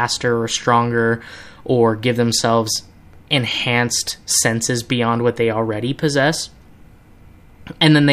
faster or stronger or give themselves enhanced senses beyond what they already possess. And then they